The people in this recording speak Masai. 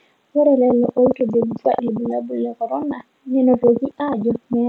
Oree lelo oitodolutua ilbulabul le korona nenotoki ajo meeta